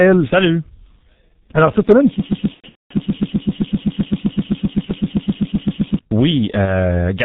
Michael! Salut! Alors, cette semaine, tu Oui, euh,